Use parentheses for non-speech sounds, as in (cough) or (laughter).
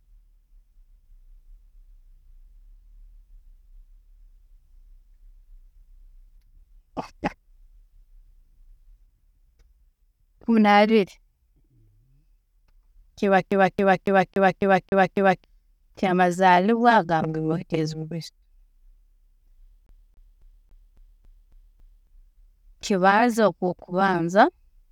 (hesitation) byokweezi kwiikumi naibiri, kiba kyamazaalibwa ga Yezu Kristo, kibanza okwokubanza,